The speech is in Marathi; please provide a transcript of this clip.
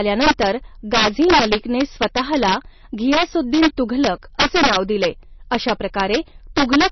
आल्यानंतर, गाझी मलिकने स्वतःला घियासुद्दीन तुघलक असे नाव दिले, अशा प्रकारे तुघलक